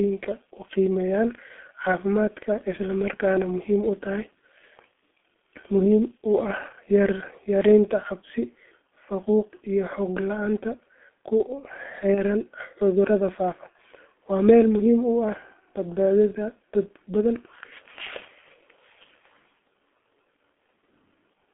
u qiimeeyaan caafimaadka, isla markaana muhiim u ah yareynta cabsi, faquuq iyo xog la’aanta ku xeeran cudurrada faafa. Waa meel muhiim u ah badbaadada dad badan.